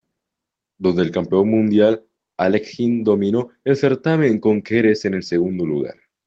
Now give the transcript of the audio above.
Donde el Campeón Mundial Alekhine dominó el certamen con Keres en el segundo lugar.